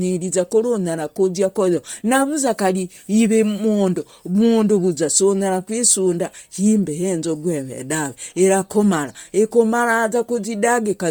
umanyirizi kuri unyara kuzya koyo, navuza kari yivi mundu vuza sunyara kwisunda himbi henzogu eve daave, irakumara, ikumaraza kuzidagika